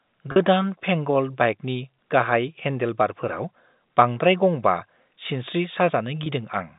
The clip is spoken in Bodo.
गोदान-फेंगोल्ड बाइकनि गाहाय हेन्डेलबारफोराव बांद्राय गंबा‌ सिनस्रि साजानो‌ गिदों आं।